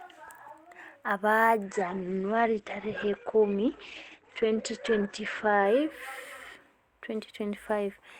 opa januari tarehe kumi, twenty twenty five